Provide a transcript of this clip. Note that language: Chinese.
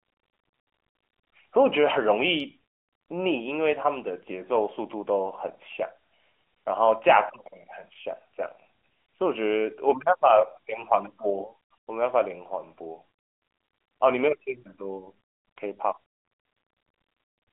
可是我觉得很容易腻，因为他们的节奏速度都很像，然后架构也很像，这样，所以我觉得我们要把连环播，我们要把连环播。哦，你没有听很多 K-pop